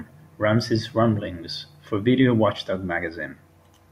"Ramsey's Ramblings", for "Video Watchdog" magazine.